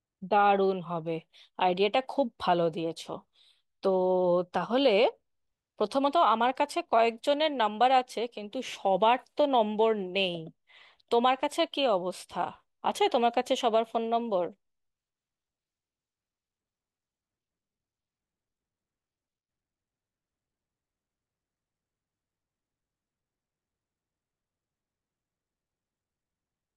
দারুণ হবে আইডিয়াটা খুব ভালো দিয়েছো তো তাহলে প্রথমত আমার কাছে কয়েকজনের নাম্বার আছে কিন্তু সবার তো নম্বর নেই তোমার কাছে কি অবস্থা আছে তোমার কাছে সবার ফোন নম্বর